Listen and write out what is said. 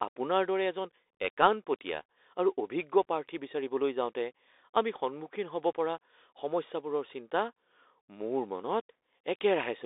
আপোনাৰ দৰে এজন একাণপতীয়া আৰু অভিজ্ঞ প্ৰাৰ্থী বিচাৰিবলৈ যাওঁতে আমি সন্মুখীন হ’ব পৰা সমস্যাবোৰৰ চিন্তা মোৰ মনত একেৰাহে